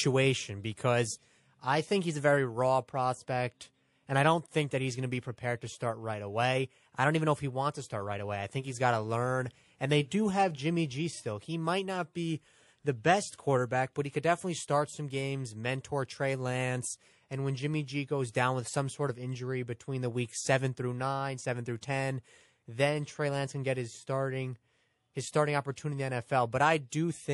situation because I think he's a very raw prospect, and I don't think that he's going to be prepared to start right away. I don't even know if he wants to start right away. I think he's got to learn. And they do have Jimmy G still. He might not be the best quarterback, but he could definitely start some games, mentor Trey Lance, and when Jimmy G goes down with some sort of injury between the weeks seven through nine, seven through ten, then Trey Lance can get his starting his starting opportunity in the NFL. But I do think